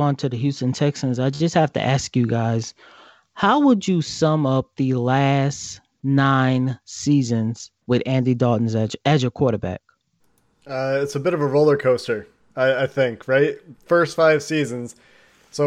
on to the Houston Texans, I just have to ask you guys how would you sum up the last nine seasons with Andy Dalton as, as your quarterback? Uh, it's a bit of a roller coaster, I, I think, right? First five seasons. So